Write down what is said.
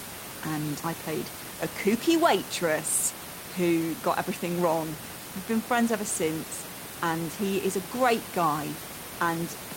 and I played a kooky waitress who got everything wrong We've been friends ever since, and he is a great guy and a